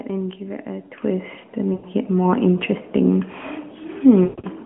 and give it a twist to make it more interesting hmm